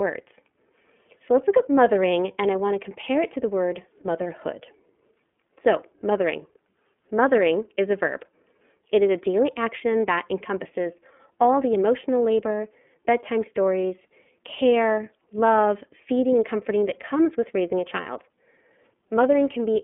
words. So let's look at mothering, and I want to compare it to the word motherhood. So, mothering. Mothering is a verb, it is a daily action that encompasses all the emotional labor, bedtime stories, care, love, feeding, and comforting that comes with raising a child. Mothering can be